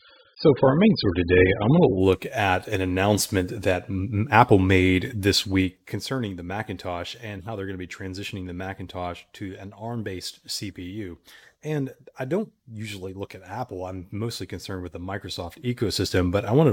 So, for our main story today, I'm going to look at an announcement that Apple made this week concerning the Macintosh and how they're going to be transitioning the Macintosh to an ARM based CPU. And I don't usually look at Apple. I'm mostly concerned with the Microsoft ecosystem, but I wanted